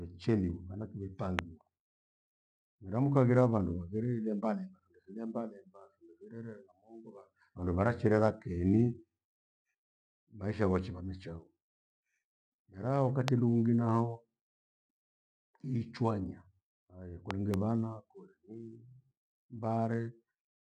kivechendiuka na nakire pandiwa. Mira mkhaghera vandu vaghire ire mbane findo firerera na mongo va- vanduvaracherera keheni maisha voche vamichao. Mera wakati luhungi naahao kihichwanywa hai kulighe vanakole ni mbare